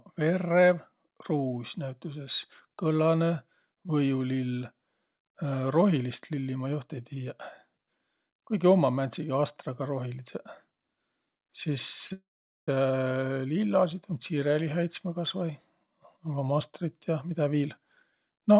verrev, ruus näütüses, kõllanõ võiulill, rohilist lilli ma joht ei tiiäq, kuigi ummaq määntsegiq astraq kah rohilidsõq, sis lillasit um, tsirelihäitsmeq kasvai, om astrit ja midä viil.